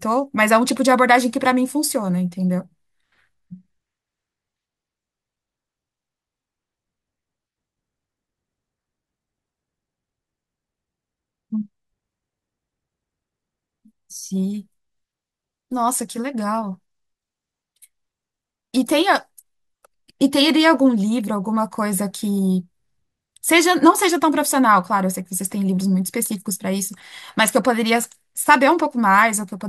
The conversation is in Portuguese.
mas é um tipo de abordagem que pra mim funciona, entendeu? Sim. Nossa, que legal. E tem, a- e teria algum livro, alguma coisa que Seja, não seja tão profissional, claro, eu sei que vocês têm livros muito específicos para isso, mas que eu poderia saber um pouco mais, ou que eu